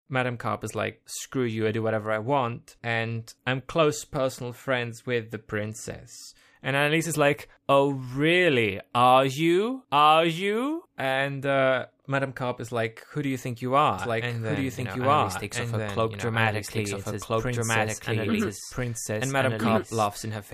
Madame Carp is like, "Screw you! I do whatever I want, and I'm close personal friends with the princess." And Annalise is like, "Oh really? Are you? Are you?" And uh, Madame Carp is like, Who do you think you are? And then, you know, Annalise takes off her cloak dramatically and says, Princess mm-hmm. Annalise. Mm-hmm. And Madame Carp laughs in her